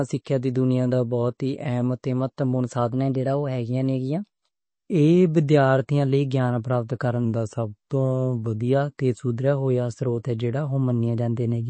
سکھیا دی دنیا دا بہت ہی اہم سادھن جدڑا ہو جاندا ہے۔ ایہہ ودھیارتھیاں لئے گیان پراپت کرنے دا سب توں بدیا تے سودھر ہویا سراتھ ہے جدڑا اوہ مننے ہیں جانتے ہیں۔